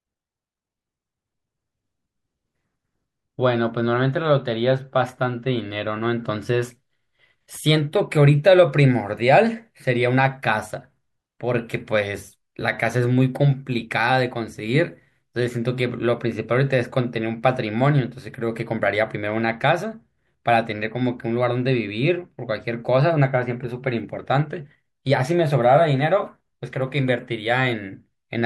Bueno, pues normalmente la lotería es bastante dinero, ¿no? Entonces, Siento que ahorita lo primordial sería una casa, porque pues la casa es muy complicada de conseguir. Entonces siento que lo principal ahorita es con tener un patrimonio. Entonces creo que compraría primero una casa para tener como que un lugar donde vivir por cualquier cosa. Una casa siempre es súper importante. Y ya si me sobrara dinero, pues creo que invertiría en, en